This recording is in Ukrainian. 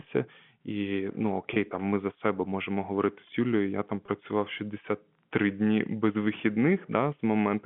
І ну окей, там ми за себе можемо говорити з Юлією. Я там працював 63 дні без вихідних да, з моменту